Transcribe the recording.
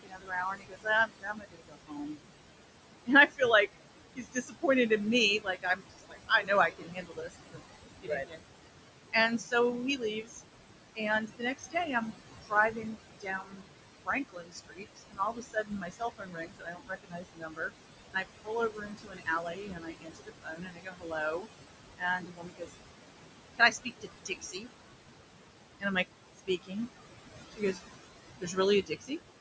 another hour, and he goes, I'm, I'm going to go home. and I feel like he's disappointed in me. Like I'm just like I know I can handle this. We don't get right. anything, and so he leaves. And the next day, I'm driving down Franklin Street, and all of a sudden, my cell phone rings, and I don't recognize the number. And I pull over into an alley, and I answer the phone, and I go hello, and a woman goes, "Can I speak to Dixie?" And I'm like, "Speaking." She goes, "There's really a Dixie?"